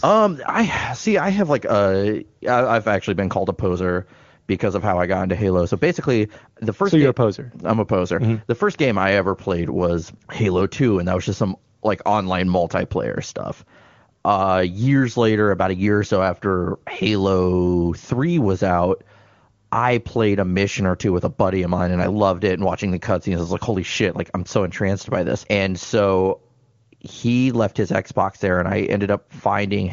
Um, I see. I have like a. I've actually been called a poser because of how I got into Halo. So basically, the first so you're game, a poser. I'm a poser. Mm-hmm. The first game I ever played was Halo Two, and that was just some like online multiplayer stuff. Uh, years later, about a year or so after Halo Three was out, I played a mission or two with a buddy of mine, and I loved it. And watching the cutscenes, I was like, "Holy shit!" Like I'm so entranced by this. And so he left his Xbox there, and I ended up finding